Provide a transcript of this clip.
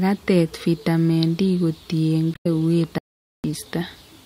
magatet vitamin D kotien gee uet asista